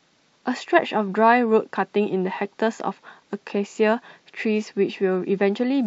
A stretch of dry road cutting in the hectares of Acacia trees which will eventually